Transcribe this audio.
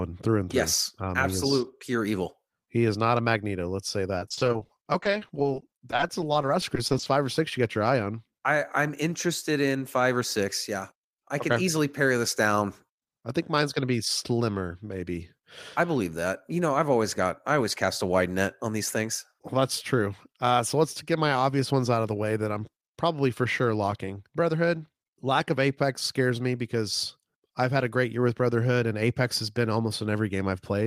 through and through. Yes, um, absolute is, pure evil. He is not a Magneto. Let's say that. So Okay, well, that's a lot of rescues That's five or six you got your eye on. I, I'm interested in five or six. Yeah, I can easily pare this down. I think mine's going to be slimmer, maybe. I believe that. You know, I've always got, I always cast a wide net on these things. Well, that's true. Uh, so let's get my obvious ones out of the way that I'm probably for sure locking. Brotherhood, lack of Apex scares me because I've had a great year with Brotherhood, and Apex has been almost in every game I've played.